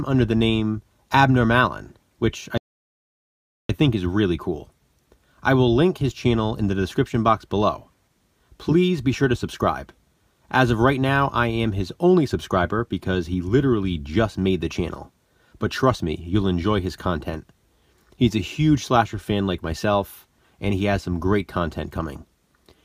under the name AbnormAlan, which I think is really cool. I will link his channel in the description box below. Please be sure to subscribe. As of right now, I am his only subscriber because he literally just made the channel. But trust me, you'll enjoy his content. He's a huge slasher fan like myself, and he has some great content coming.